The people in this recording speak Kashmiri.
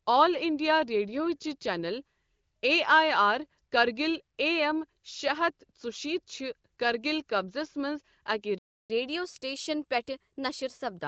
آل انڈیا ریڈیوٕ ہچہِ channel A I R Kargil A M شےٚ ہتھ ژُشیت چھِ کرگِل قصبس منٛز اَکہِ ریڈیو سٹیشن پٮ۪ٹھٕہ نَشٕر سپدان